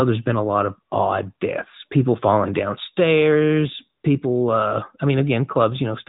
there's been a lot of odd deaths people falling downstairs, people, uh, I mean, again, clubs, you know, stuff